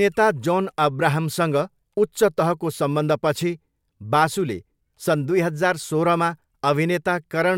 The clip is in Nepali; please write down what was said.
अभिनेता जोन अब्राहमसँग उच्च तहको सम्बन्धपछि, बासुले सन् दुई हजार सोह्रमा अभिनेता